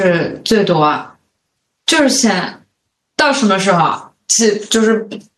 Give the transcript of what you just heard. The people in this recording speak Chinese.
是最多啊，就是现到什么时候啊？几就是